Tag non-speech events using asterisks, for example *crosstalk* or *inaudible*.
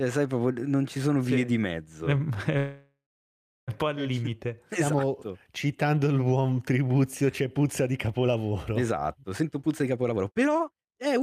Cioè, sai, proprio non ci sono vie sì. di mezzo. È un po' al *laughs* cioè, limite. Stiamo esatto. citando l'uomo tribuzio, c'è cioè puzza di capolavoro. Esatto, sento puzza di capolavoro. Però è